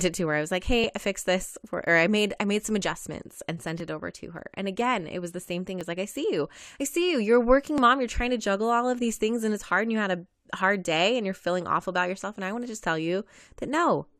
it to her. I was like, "Hey, I fixed this," for, or I made I made some adjustments and sent it over to her. And again, it was the same thing. It was like, "I see you, I see you. You're a working mom. You're trying to juggle all of these things, and it's hard. And you had a hard day and you're feeling awful about yourself. And I want to just tell you that no,